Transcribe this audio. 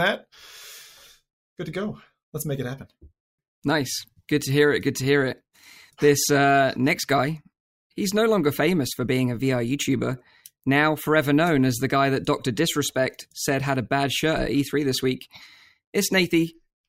that, good to go. Let's make it happen. Nice. Good to hear it. Good to hear it. This uh, next guy, he's no longer famous for being a VR YouTuber, now forever known as the guy that Dr. Disrespect said had a bad shirt at E3 this week. It's Nathie,